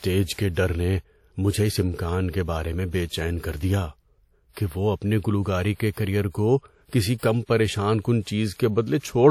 stage کے ڈر نے مجھے اس امکان کے بارے میں بے چین کر دیا کہ وہ اپنے گلوکاری کے کیریئر کو کسی کم پریشان کن چیز کے بدلے چھوڑ